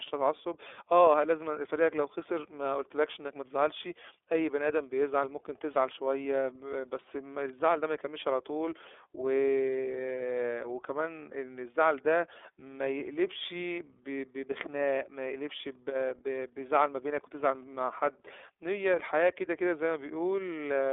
تعصب اه لازم فريقك لو خسر ما قلتلكش انك ما تزعلش اي بني ادم بيزعل ممكن تزعل شوية ب- بس ما- الزعل ده ما يكملش على طول و... وكمان ان الزعل ده ما يقلبش ب... ب... بخناق ما يقلبش ب... ب... بزعل ما بينك وتزعل مع حد هي الحياة كده كده زي ما بيقول